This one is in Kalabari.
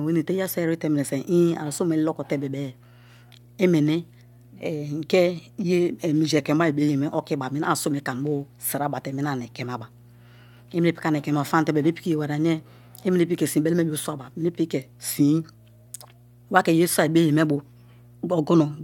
wenii te iyeri so erite mineso arusun me lokote bebe-e i meni i ke minji eke mai be ye me okiba meni aeusun me ke anibo siraba te meni ane ekema ekemaba, i meni piki ani ekema famte i piki ye wariye ane i meni piki ke sin beleme bo swaba, meni piki ke sin wake̱ ye soi bo ye me bo ongono